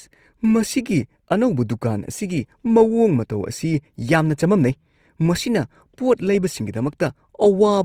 ꯃꯁꯤꯒꯤ ꯑꯅꯧꯕ ꯗꯨꯀꯥꯟ ꯑꯁꯤꯒꯤ ꯃꯑꯣꯡ ꯃꯇꯧ ꯑꯁꯤ ꯌꯥꯝꯅ ꯆꯃꯝꯅꯩ ꯫ ꯃꯁꯤꯅ ꯄꯣꯠ ꯂꯩꯕꯁꯤꯡꯒꯤꯗꯃꯛꯇ ꯑꯋꯥꯕ